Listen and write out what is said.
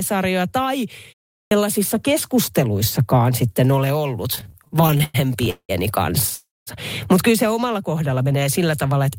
TV-sarjoja tai sellaisissa keskusteluissakaan sitten ole ollut vanhempieni kanssa. Mutta kyllä se omalla kohdalla menee sillä tavalla, että